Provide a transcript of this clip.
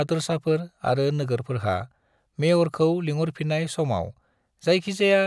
हादोरसाफोर आरो नोगोरफोरहा मेयरखौ लिंहरफिन्नाय समाव जायखिजाया